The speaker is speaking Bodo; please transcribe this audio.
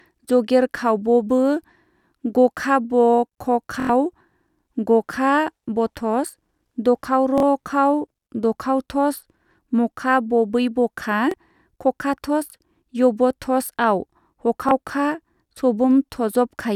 जगेरखावबबो गखाबखखाव-गखाबथस दखावरखाव-दखावथस मखाबबैबखा खखाथस-यबथस आव-हखावखा सबोमथजबखायि।